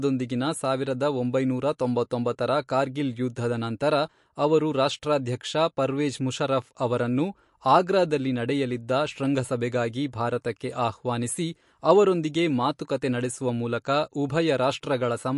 ಸಾವಿರದ ಒಂಬೈನೂರ ತೊಂಬತ್ತೊಂಬತ್ತರ ಕಾರ್ಗಿಲ್ ಯುದ್ಧದ ನಂತರ, ಅವರು ರಾಷ್ಟ್ರಾಧ್ಯಕ್ಷ ಪರ್ವೇಜ಼್ ಮುಷರಫ಼್ ಅವರನ್ನು ಆಗ್ರಾದಲ್ಲಿ ನಡೆಯಲಿದ್ದ ಶೃಂಗಸಭೆಗಾಗಿ ಭಾರತಕ್ಕೆ ಆಹ್ವಾನಿಸಿ, ಅವರೊಂದಿಗೆ ಮಾತುಕತೆ ನಡೆಸುವ ಮೂಲಕ ಉಭಯ ರಾಷ್ಟ್ರಗಳ